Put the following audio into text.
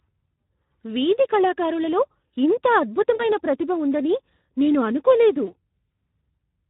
వీధి కళాకారులలో ఇంత అద్భుతమైన ప్రతిభ ఉందని నేను అనుకోలేదు .